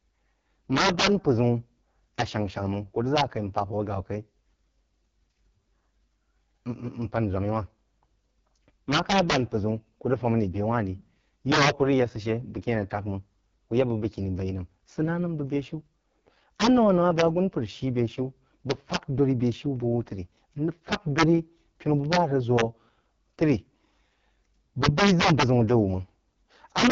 ma gbád mpər-ʒəun a sháng-sháng máng, ku rəg ʒa kaī n pāp hō aghabá kaī, n mn pān ʒōmi-ī wānh. Ma kanh-í gbád mpər-ʒəun kú rəg fām rī bē wành rī-yaú a ku rəg yá sə shə, bəgkiní tak máng, kú ya bəg bəgkini baí nəm. Sə na nəm bəg bē-shiú. Anoū ā n’əngh má bəg agūn mpər shi bē-shiú, bəg fāk dōdrí bẽ shiu bəg wú trí, n rəg fak dōdrí piní bəg ba a rəg ʒō trí, bəg beí ʒim bəg ʒəu d’əgh wú máng. Anōu